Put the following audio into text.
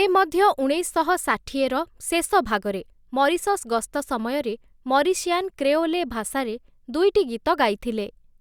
ମଧ୍ୟ ଉଣେଇଶଶହ ଷାଠିଏର ଶେଷ ଭାଗରେ ମରିସସ ଗସ୍ତ ସମୟରେ ମରିସିଆନ୍‌ କ୍ରେଓଲେ ଭାଷାରେ ଦୁଇଟି ଗୀତ ଗାଇଥିଲେ ।